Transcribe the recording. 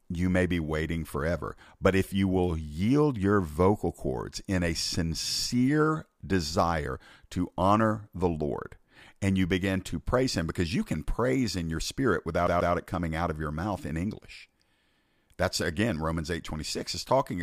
you may be waiting forever. But if you will yield your vocal cords in a sincere desire to honor the Lord, and you begin to praise Him, because you can praise in your spirit without it coming out of your mouth in English. That's again Romans 8:26 is talking